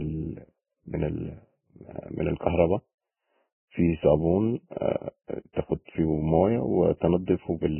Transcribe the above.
من الكهرباء في صابون تخت فيهو مويه وتنضفو بي